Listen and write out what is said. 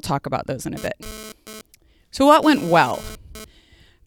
talk about those in a bit. So, what went well?